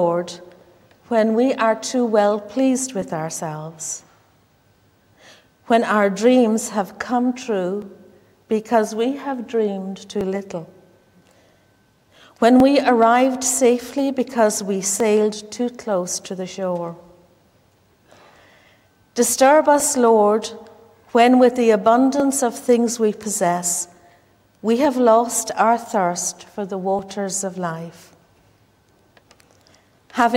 Lord, when we are too well pleased with ourselves, when our dreams have come true because we have dreamed too little, when we arrived safely because we sailed too close to the shore. Disturb us, Lord, when with the abundance of things we possess, we have lost our thirst for the waters of life. Having